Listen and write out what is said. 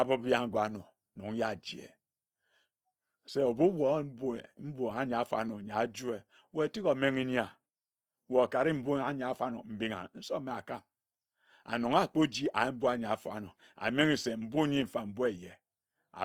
abib man nyor ngor anor nyor ye ajie se ebu wae oyin mbue mbui eya nyi afarnor nyi ajue wae tik omenghe nyia wae okare mbui anyi afarnor mbingha nsome akam anoga akpo ji ka mba nyi afarnor amenghe se bui nyi mfa mbui eye